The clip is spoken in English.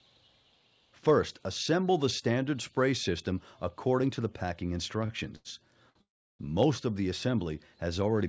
First, assemble the standard spray system according to the packing instructions. Most of the assembly has already